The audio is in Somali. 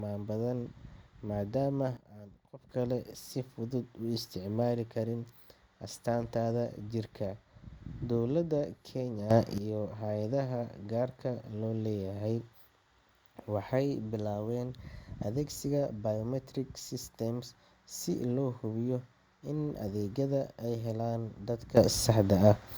ammaan badan maadaama aan qof kale si fudud u isticmaali karin astaantaada jirka. Dowladda Kenya iyo hay’adaha gaarka loo leeyahay waxay bilaabeen adeegsiga biometric systems si loo hubiyo in adeegyada ay helaan dadka saxda ah.